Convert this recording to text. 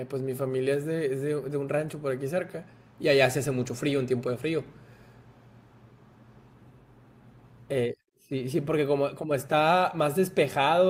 pues mi familia es, de, es de, de un rancho por aquí cerca y allá se hace mucho frío, un tiempo de frío. Eh, sí, sí, porque como, como está más despejado